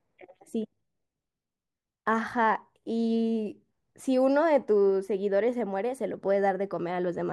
Sí. Ajá, y si uno de tus seguidores se muere, se lo puede dar de comer a los